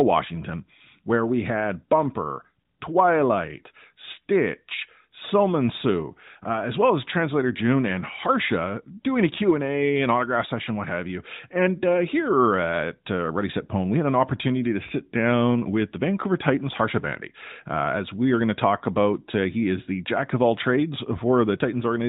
Washington, where we had Bumper, Twilight, Stitch, Seominsoo, uh, as well as translator June and Harsha doing a Q&A, an autograph session, what have you. And uh, here at uh, Ready Set Pwn, we had an opportunity to sit down with the Vancouver Titans Harsha Bandy, uh, as we are going to talk about uh, he is the jack of all trades for the Titans